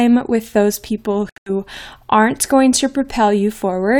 with those people who aren't going to propel you forward